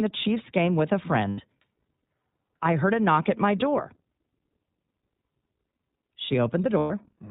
the Chiefs game with a friend, I heard a knock at my door. She opened the door.